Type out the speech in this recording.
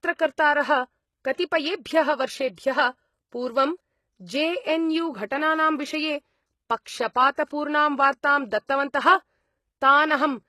पत्रकर्तारः कतिपयेभ्यः वर्षेभ्यः पूर्वं जे एन् यू घटनानां विषये पक्षपातपूर्णां वार्तां दत्तवन्तः तान् अहं